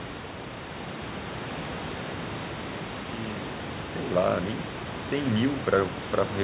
no ano. Os caras estão tirando ali, sei lá, nem 100 mil pra, pra